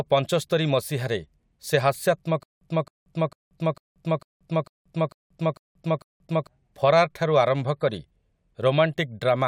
ଉଣେଇଶଶହପଞ୍ଚସ୍ତରୀ ମସିହାରେ ସେ ହାସ୍ୟାତ୍ମକ 'ଫରାର୍' ଠାରୁ ଆରମ୍ଭ କରି ରୋମାଣ୍ଟିକ୍ ଡ୍ରାମା